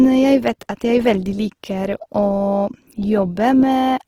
jeg vet at jeg veldig liker å jobbe med